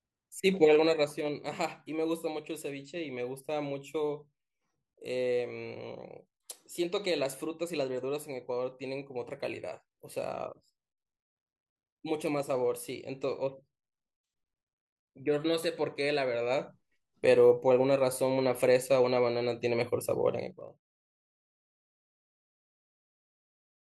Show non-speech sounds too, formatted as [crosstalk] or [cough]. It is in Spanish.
Sí, por alguna razón. [laughs] Ajá, y me gusta mucho el ceviche y me gusta mucho... em, siento que las frutas y las verduras en Ecuador tienen como otra calidad, o sea, mucho más sabor, sí. Entonces, yo no sé por qué, la verdad, pero por alguna razón una fresa o una banana tiene mejor sabor en Ecuador.